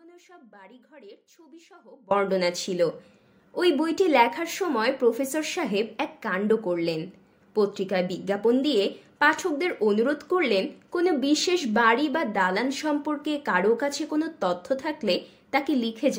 বর্ণনা ছিল ওই বইটি লেখার সময় প্রফেসর সাহেব এক কাণ্ড করলেন পত্রিকায় বিজ্ঞাপন দিয়ে পাঠকদের অনুরোধ করলেন কোনো বিশেষ বাড়ি বা দালান সম্পর্কে কারো কাছে কোনো তথ্য থাকলে তাকে লিখে